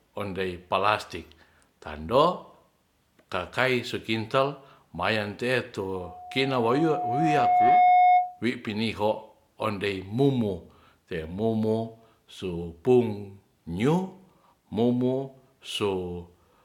Ondei palastik tando kakai su kintal mayen te'e to kina wawiok wawiaku wi piniho ondei mumu te mumu su pung nyu mumu so